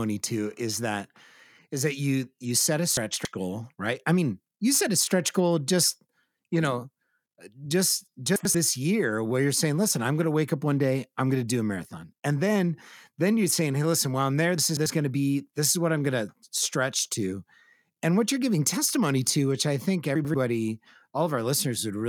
to is that is that you you set a stretch goal right i mean you set a stretch goal just you know uh, just just this year where you're saying listen i'm going to wake up one day i'm going to do a marathon and then then you're saying hey listen while i'm there this is going to be this is what i'm going to stretch to and what you're giving testimony to which i think everybody all of our listeners would